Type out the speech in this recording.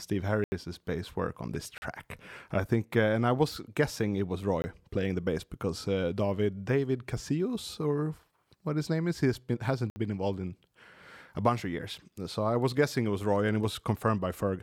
Steve Harris's bass work on this track. I think, uh, and I was guessing it was Roy playing the bass because uh, David David Casillas or what his name is, he has been, hasn't been involved in a bunch of years. So I was guessing it was Roy, and it was confirmed by Ferg